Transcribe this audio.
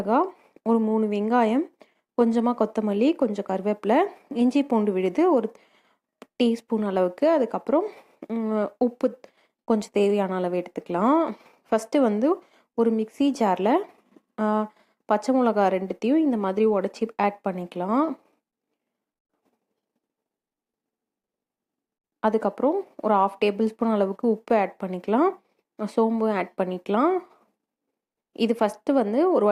மிளகா ஒரு மூணு வெங்காயம் கொஞ்சமாக கொத்தமல்லி கொஞ்சம் கருவேப்பிலை இஞ்சி பூண்டு விழுது ஒரு டீஸ்பூன் அளவுக்கு அதுக்கப்புறம் உப்பு கொஞ்சம் தேவையான அளவு எடுத்துக்கலாம் ஃபஸ்ட்டு வந்து ஒரு மிக்சி ஜாரில் பச்சை மிளகா ரெண்டுத்தையும் இந்த மாதிரி உடச்சி ஆட் பண்ணிக்கலாம் அதுக்கப்புறம் ஒரு ஆஃப் டேபிள் ஸ்பூன் அளவுக்கு உப்பு ஆட் பண்ணிக்கலாம் சோம்பு ஆட் பண்ணிக்கலாம் இது ஃபஸ்ட்டு வந்து ஒரு